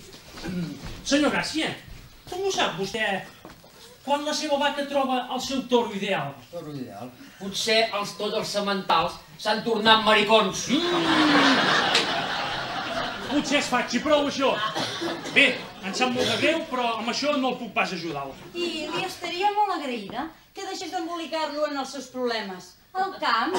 Mm. Senyor Gràcia, com ho sap vostè quan la seva vaca troba el seu toro ideal? El toro ideal? Potser els, tots els sementals s'han tornat maricons. Mm. Potser es faci prou, això. Bé, em sap molt de greu, però amb això no el puc pas ajudar. I li estaria molt agraïda que deixés d'embolicar-lo en els seus problemes. El camp no